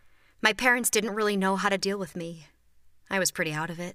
My parents didn't really know how to deal with me. I was pretty out of it.